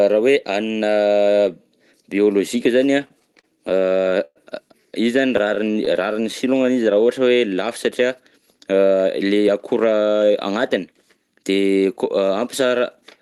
hoe hanina biôlôzika zany an,a izy zany rariny, rariny si longany izy raha ohatra hoe lafo satria a le akora agnatiny de ko- ampy sara